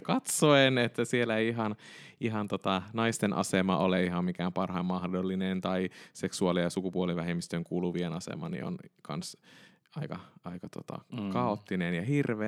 katsoen, että siellä ei ihan, ihan tota, naisten asema ole ihan mikään parhain mahdollinen tai seksuaali- ja sukupuolivähemmistöön kuuluvien asema niin on kans aika, aika tota, mm. kaoottinen ja hirveä,